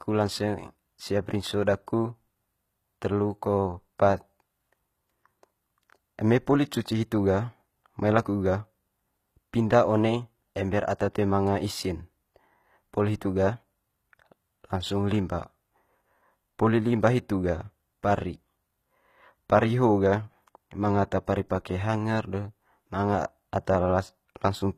laseng siap rinso daku telu ko pat. Eme poli cuci hitu ga, mai laku ga pinda one ember ata toe manga isi'n poli hitu gah langsung limba. Poli limba hitu ga pari, pari ho'o ga manga ata pari pake hanger de manga ata las- langsung